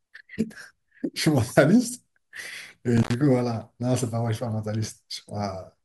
je suis mentaliste. Et coup, voilà. Non, c'est pas vrai, je suis pas mentaliste. Je suis pas-